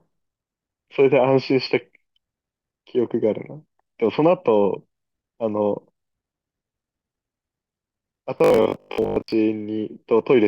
う、それで安心した記憶があるな。でもその後、あの、頭良かった友達に、とトイレ